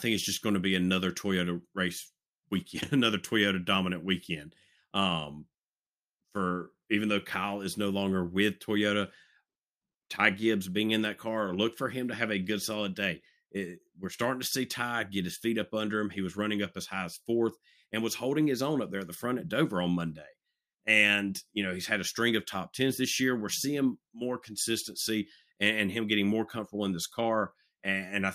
think it's just going to be another Toyota race weekend, another Toyota dominant weekend. Um, for even though Kyle is no longer with Toyota, Ty Gibbs being in that car, look for him to have a good solid day. It, we're starting to see Ty get his feet up under him. He was running up as high as fourth and was holding his own up there at the front at Dover on Monday. And, you know, he's had a string of top 10s this year. We're seeing more consistency and, and him getting more comfortable in this car. And, and, I